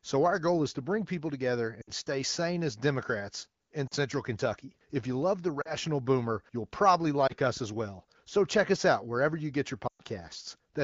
So, our goal is to bring people together and stay sane as Democrats in central Kentucky. If you love the rational boomer, you'll probably like us as well. So, check us out wherever you get your podcasts.